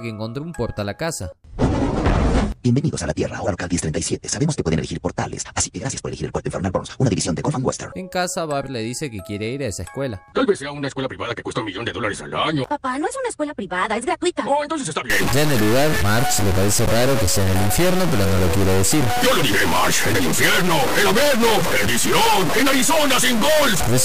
que encontró un portal a la casa. Bienvenidos a la Tierra, o 37. Sabemos que pueden elegir portales, así que gracias por elegir el puerto Infernal Bronze, una división de Golf En casa, Barb le dice que quiere ir a esa escuela. Tal vez sea una escuela privada que cuesta un millón de dólares al año. Papá, no es una escuela privada, es gratuita. Oh, entonces está bien. Ya en el lugar, March le parece raro que sea en el infierno, pero no lo quiere decir. Yo lo diré, March, en el infierno, el averno, perdición, en Arizona sin golf.